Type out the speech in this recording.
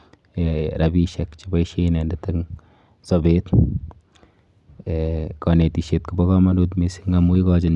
rapishek cheboishe inendet eng sobet. Eh konetishet kobo komonut mising amu ikochin